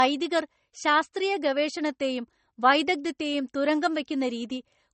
വൈദികർ ശാസ്ത്രീയ ഗവേഷണത്തെയും വൈദഗ്ധ്യത്തെയും തുരങ്കം വയ്ക്കുന്ന രീതി